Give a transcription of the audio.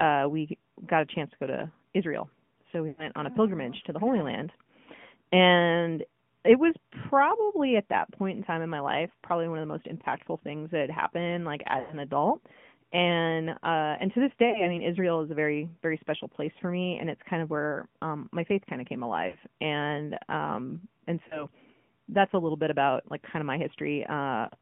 uh, we got a chance to go to israel so we went on a oh. pilgrimage to the holy land and it was probably at that point in time in my life, probably one of the most impactful things that had happened, like as adult. And uh, and to this day, mean, Israel is a very very special place for me, and it's kind of where um, my faith kind of came alive. And um, and so that's a little bit about like kind of my history. Uh,